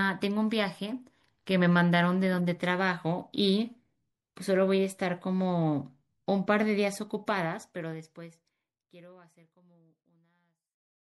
tengo un viaje que me mandaron de donde trabajo y pues, solo voy a estar como un par de días ocupadas, pero después quiero hacer como unas,